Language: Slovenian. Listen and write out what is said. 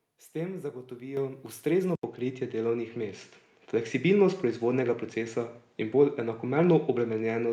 S tem zagotovijo ustrezno pokritje delovnih mest, fleksibilnost proizvodnega procesa in bolj enakomerno obremenjenost